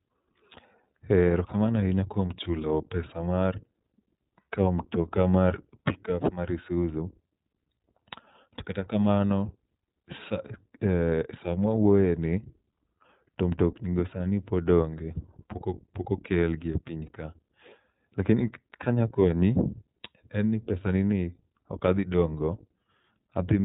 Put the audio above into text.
Ee erokamno ahinya kuom chulo pesa mar kawo mtoka mar pikap mar Isuzu. To kata kamano, sa eh samwa wuoye ni to mtokni go sani pod onge, pok okelgi e piny ka. Lakini kanya konyi en ni pesa ni ni okadhi dong' go, adhi